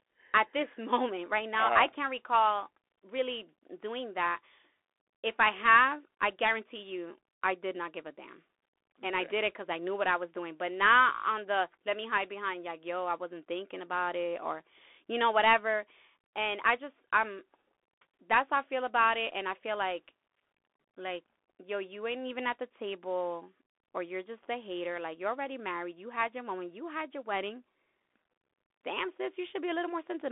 at this moment right now uh-huh. i can't recall really doing that if i have i guarantee you i did not give a damn and okay. I did it because I knew what I was doing, but not on the let me hide behind like yo, I wasn't thinking about it or, you know, whatever. And I just I'm, that's how I feel about it, and I feel like, like yo, you ain't even at the table, or you're just the hater. Like you're already married, you had your moment, you had your wedding damn sis you should be a little more sentimental